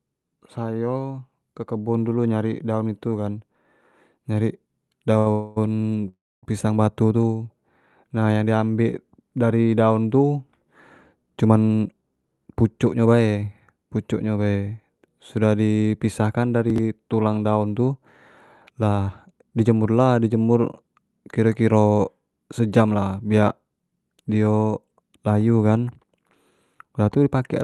Sayo ke kebun dulu nyari daun itu kan, nyari daun pisang batu tu, nah yang di ambek dari daun tu cuman pucuk nyo bae-pucuk bae sudah di pisahkan ari tulang nyo tu lah di jemur lah di jemur kiro-kiro se jam lah biak dio layu kan, setelah tu di pakek